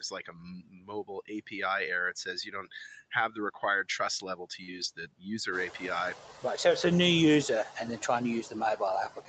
There's like a m- mobile API error. It says you don't have the required trust level to use the user API. Right. So it's a new user and they're trying to use the mobile application,